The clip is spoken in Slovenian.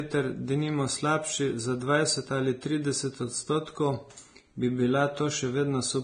Peter denimo slabši za dvajset ali trideset odstotkov, bi bila to še vedno